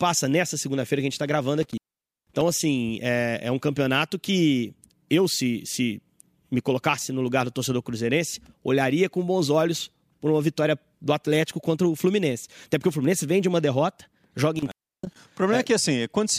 passa nessa segunda-feira que a gente está gravando Então, assim, é, é, um campeonato que eu, se, se me colocasse no lugar do torcedor cruzeirense, olharia com bons olhos por uma vitória do Atlético contra o Fluminense. Até porque o Fluminense vem de uma derrota, joga O problema é, é, que, assim, quando se